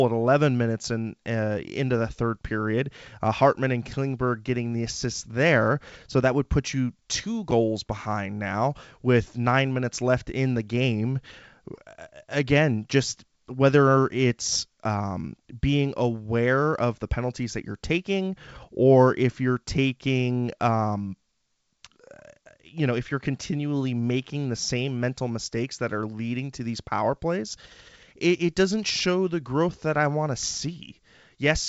at 11 minutes in, uh, into the third period. Uh, Hartman and Klingberg getting the assist there. So that would put you two goals behind now with nine minutes left in the game. Again, just whether it's um, being aware of the penalties that you're taking or if you're taking um, you know, if you're continually making the same mental mistakes that are leading to these power plays, it, it doesn't show the growth that I want to see. Yes,